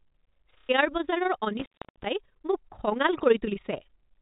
Share বজাৰৰ অনিশ্চয়তাই মোক খঙাল কৰি তুলিছে!